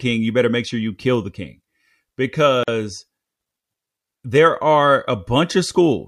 king, you better make sure you kill the king because there are a bunch of schools,